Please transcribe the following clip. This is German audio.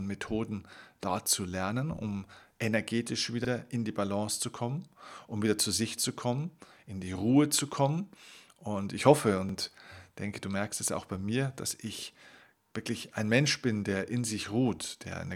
Methoden dazu lernen, um energetisch wieder in die Balance zu kommen, um wieder zu sich zu kommen, in die Ruhe zu kommen. Und ich hoffe und denke, du merkst es auch bei mir, dass ich wirklich ein Mensch bin, der in sich ruht, der eine